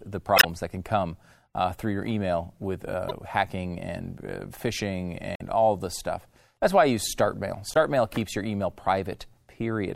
the problems that can come uh, through your email with uh, hacking and uh, phishing and all this stuff. That's why I use StartMail. StartMail keeps your email private, period.